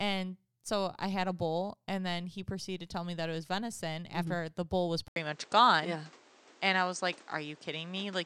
and so I had a bowl, and then he proceeded to tell me that it was venison mm-hmm. after the bowl was pretty much gone. Yeah. And I was like, "Are you kidding me? Like